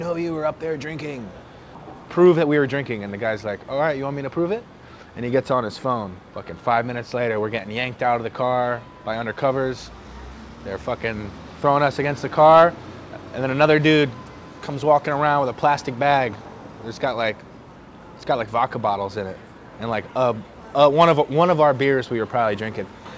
know you were up there drinking. Prove that we were drinking. And the guy's like, all right, you want me to prove it? And he gets on his phone. Fucking five minutes later, we're getting yanked out of the car by undercovers. They're fucking throwing us against the car. And then another dude comes walking around with a plastic bag. It's got like, it's got like vodka bottles in it and like a uh, one of one of our beers we were probably drinking,